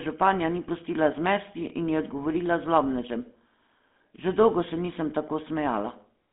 županja ni pustila zmesti in je odgovorila zlobnežem: "Že dolgo se nisem tako smejala.